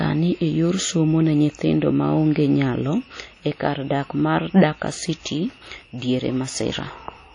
e yor somo ne nyithindo maonge nyalo e kar dak ma Dhaka city diere masira